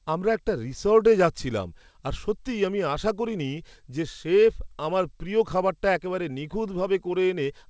আমরা একটা রিসর্টে যাচ্ছিলাম আর সত্যি আমি আশা করিনি যে শেফ আমার প্রিয় খাবারটা একেবারে নিখুঁতভাবে করে এনে